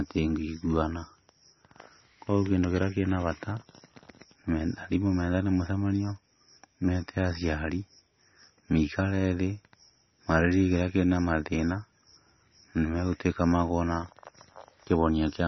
matĩngĩiguana koguo kĩndũ kĩrĩa kĩna vata, aarimũ metane mũcemanio mete aciari, meikarĩ thĩ, marĩrĩrie kĩrĩa kĩna mathĩĩna na nĩmegũtuĩka ma kuona kĩvonia kĩa